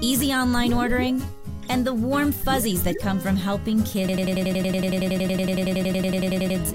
easy online ordering, and the warm fuzzies that come from helping kids